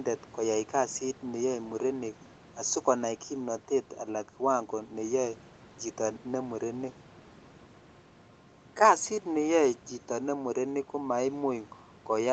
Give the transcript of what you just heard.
koyai kasit neyoe murenik asikonai kimnotet anan kiwango neyoe chito ne murenik, kasit neyoe chito neyoe ne murenik ko maimuch koyai